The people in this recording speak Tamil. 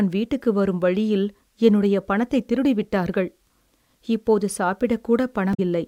வீட்டுக்கு வரும் வழியில் என்னுடைய பணத்தைத் திருடி விட்டார்கள், இப்போது சாப்பிடக்கூடப் பணம் இல்லை.